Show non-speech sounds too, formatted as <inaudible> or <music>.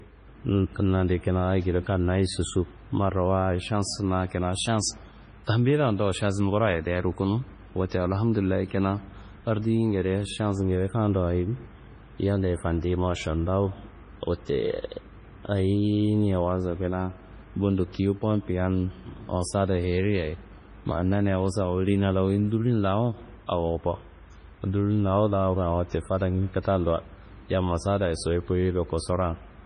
n- nande kina akedo kannayi seso marawayid šans na kina šans tambinado šans ngura yende rukunu. Wote Alhamdullayi kina ardiyi ngede šans ngede kaaduwa ayi? Yalleye fandi Mašallawu, wote <hesitation> ayiniye walsu kina, bundo tuyo pompe yan masada yerriyaye ma naniya wusa woli na la wuyi dulin lawu awoko, dulin lawu lawuka wote fada kitaduwa yam masadayi soyi koyei do kosoran.